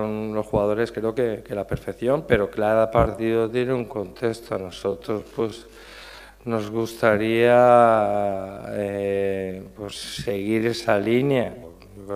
rozaron los jugadores, creo que, la perfección, pero cada partido tiene un contexto. nosotros pues, nos gustaría eh, pues, seguir esa línea. Yo